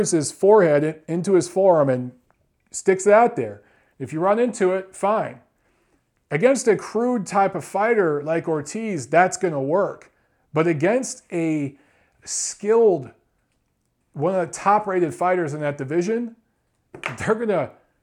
his forehead in, into his forearm and sticks it out there. If you run into it, fine. Against a crude type of fighter like Ortiz, that's going to work. But against a skilled one of the top rated fighters in that division, they're going to